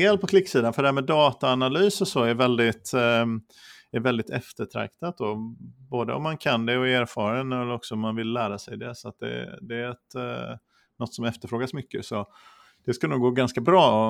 del på klicksidan, för det här med dataanalys och så är väldigt, ehm, är väldigt eftertraktat. Då. Både om man kan det och är erfaren eller också om man vill lära sig det. Så det, det, är ett, eh, något som efterfrågas mycket. Så det ska nog gå ganska bra